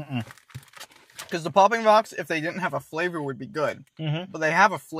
Mm-mm. Because the popping rocks, if they didn't have a flavor, would be good. Mm-hmm. But they have a